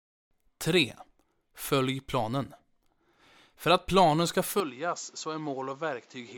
3. Följ planen. För att planen ska följas så är mål och verktyg